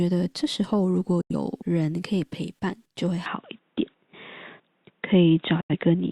觉得这时候如果有人可以陪伴，就会好一点。可以找个你